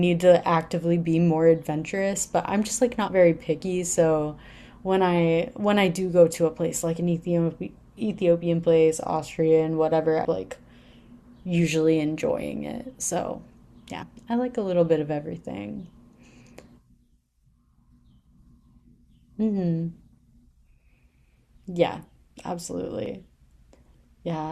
need to actively be more adventurous, but I'm just like not very picky, so when I when I do go to a place like an Ethiopian Ethiopian place, Austrian, whatever, I like usually enjoying it. So, yeah, I like a little bit of everything. Mhm. Yeah, absolutely. Yeah,